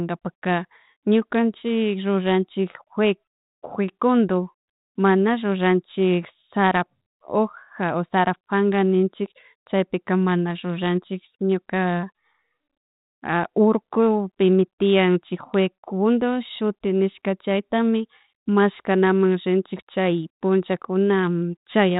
preparankapaka ñukanchik ruranchik juekundo mana ruranchik sara hoja o sara pankaninchik chaypi mana ruranchik ñuka urkupimi tian chy juecundo shutinishka chaytami mashkanaman rinchik chay punchakuna